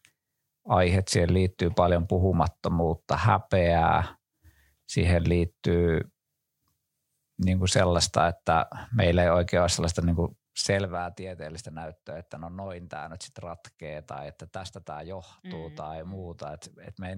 aihe. Siihen liittyy paljon puhumattomuutta, häpeää. Siihen liittyy niin kuin sellaista, että meillä ei oikein ole sellaista niin kuin selvää tieteellistä näyttöä, että no noin tämä nyt sitten ratkee tai että tästä tämä johtuu mm. tai muuta. Et, et me ei